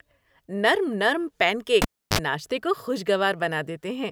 نرم نرم pancake ناشتے کو خوشگوار بنا دیتے ہیں۔